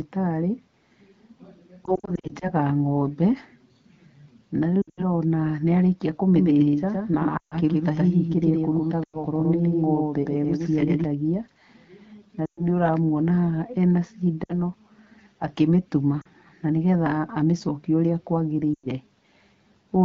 ndagĩtarĩ, ũgũthĩnjaga ngombe, na rĩũ ndĩrona nĩarĩkia kũmĩthĩnja, na akĩruta hihi kĩrĩa akũrutaga okorwo nĩ ngombe egũciarithagia, na nĩũramuona haha ena cindano akĩmĩtuma, na nĩgetha amĩcokie ũrĩa kwagĩrĩire. Ũyũ